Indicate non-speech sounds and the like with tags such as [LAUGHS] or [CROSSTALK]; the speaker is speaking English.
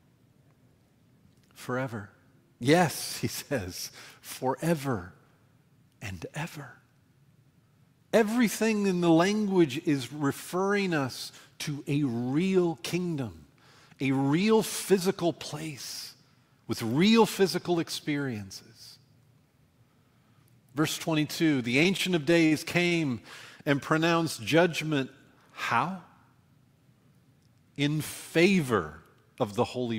Forever. Yes, he [LAUGHS] says, forever and ever. Everything in the language is referring us to a real kingdom, a real physical place with real physical experiences. Verse 22 The Ancient of Days came and pronounced judgment. How? In favor of the holy